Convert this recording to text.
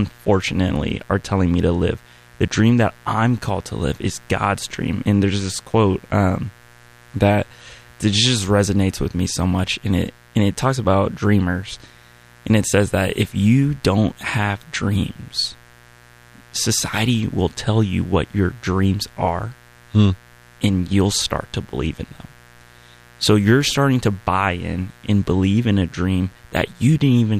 unfortunately, are telling me to live. The dream that I'm called to live is God's dream. And there's this quote um, that just resonates with me so much, and it and it talks about dreamers, and it says that if you don't have dreams, society will tell you what your dreams are, hmm. and you'll start to believe in them. So you're starting to buy in and believe in a dream that you didn't even